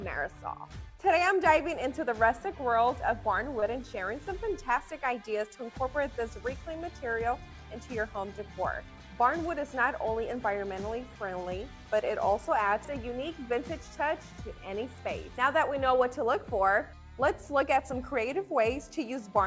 Marisol. Today, I'm diving into the rustic world of barn wood and sharing some fantastic ideas to incorporate this reclaimed material into your home decor. Barn wood is not only environmentally friendly, but it also adds a unique vintage touch to any space. Now that we know what to look for, let's look at some creative ways to use barn wood